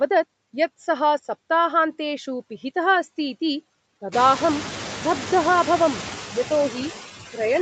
अवदत् यत् सः सप्ताहान्तेषु पिहितः अस्तीति, तदाहं स्तब्धः अभवं यतो हि